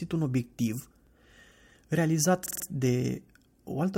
un obiectiv realizat de o altă